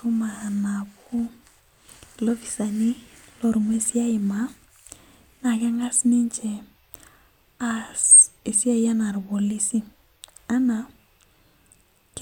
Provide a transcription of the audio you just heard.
napuo lopisaanilornguesi aimaa na kengas ninche aas esiai ana irpolisi na